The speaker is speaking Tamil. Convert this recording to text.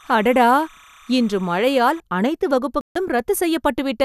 அடடா! இன்று மழையால் அனைத்து வகுப்புகளும் ரத்துச் செய்யப்பட்டுவிட்டன